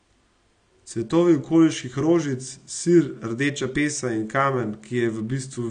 Cvetovi okoliških rožic, sir, rdeča pesa in kamen, ki je v bistvu